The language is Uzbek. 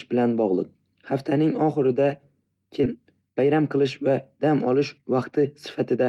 bilan bog'liq. Haftaning oxirida bayram qilish va dam olish vaqti sifatida